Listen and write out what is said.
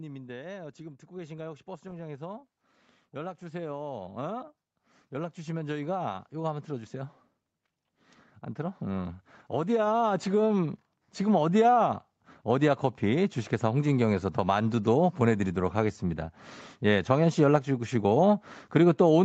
님인데 어, 지금 듣고 계신가요? 혹시 버스 정류장에서 연락 주세요. 어? 연락 주시면 저희가 요거 한번 틀어 주세요. 안 틀어? 응. 어디야? 지금 지금 어디야? 어디야 커피 주식회사 홍진경에서 더 만두도 보내드리도록 하겠습니다. 예, 정현 씨 연락 주시고 그리고 또